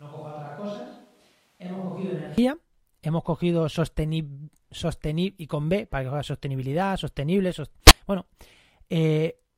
no coja otras cosas. Hemos cogido energía, hemos cogido sostenible y con B, para que sostenibilidad, sostenible, bueno, eh,